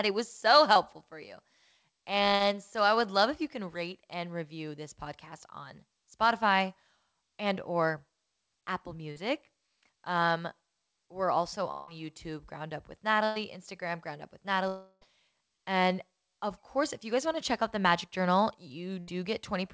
it was so helpful for you. And so I would love if you can rate and review this podcast on Spotify and or Apple Music. Um, we're also YouTube, Ground Up with Natalee, Instagram, Ground Up with Natalee. And of course, if you guys want to check out the Magic Journal, you do get 20%